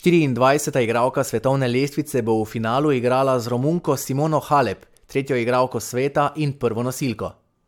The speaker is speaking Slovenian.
Štiriindvajseta igralka svetovne lestvice bo v finalu igrala z Romunko Simono Halep, tretjo igralko sveta in prvo nosilko.